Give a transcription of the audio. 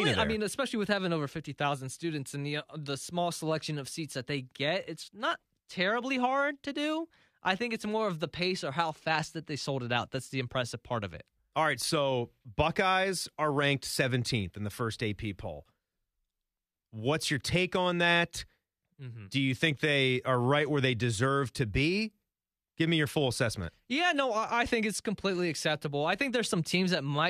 Really, I mean, especially with having over fifty thousand students and the uh, the small selection of seats that they get, it's not terribly hard to do. I think it's more of the pace or how fast that they sold it out. That's the impressive part of it. All right, so Buckeyes are ranked 17th in the first AP poll. What's your take on that? Mm-hmm. Do you think they are right where they deserve to be? Give me your full assessment. Yeah, no, I think it's completely acceptable. I think there's some teams that might